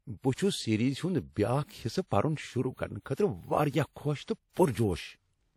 بہٕ چھس سیریز ہُند بیاکھ حصہٕ پرُن شروع کرنہٕ خٲطرٕ واریاہ خوش تہٕ پُرجوش۔